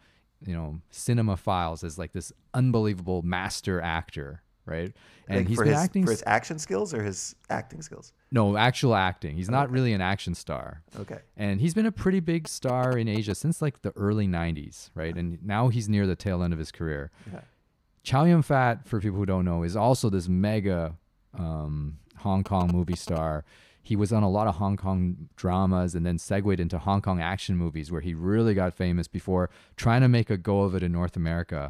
you know, cinephiles as like this unbelievable master actor right? And like he's been his, acting for his action skills or his acting skills. No, actual acting. He's not really an action star. Okay. And he's been a pretty big star in Asia since like the early '90s, right? Yeah. And now he's near the tail end of his career. Yeah. Chow Yun Fat, for people who don't know, is also this mega um, Hong Kong movie star he was on a lot of Hong Kong dramas and then segued into Hong Kong action movies where he really got famous before trying to make a go of it in North America